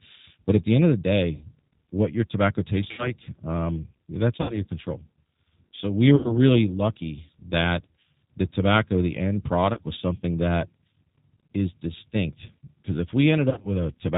But at the end of the day, what your tobacco tastes like, um, that's your control. So we were really lucky that the tobacco, the end product, was something that is distinct. Because if we ended up with a